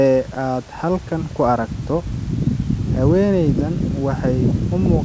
ee aad halkan ku aragto. Haweeneydan waxay u